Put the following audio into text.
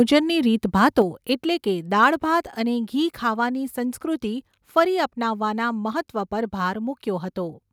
ભોજનની રીતભાતો એટલે કે દાળ ભાત અને ઘી ખાવાની સંસ્કૃતિ ફરી અપનાવવાના મહત્ત્વ પર ભાર મૂક્યો હતો.